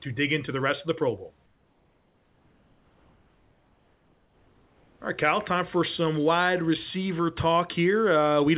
to dig into the rest of the Pro Bowl. All right, Kyle, time for some wide receiver talk here. Uh, we